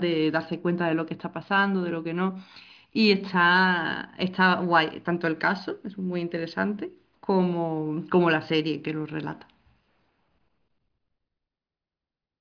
de darse cuenta de lo que está pasando, de lo que no. Y está, está guay, tanto el caso, es muy interesante, como, como la serie que lo relata.